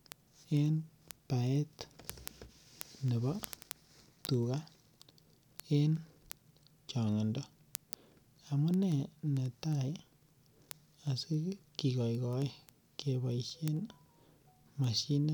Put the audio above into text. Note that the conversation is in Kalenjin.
en baet nebo tuga en chongindo. Amune netai asikigoigoe keboisin mashinit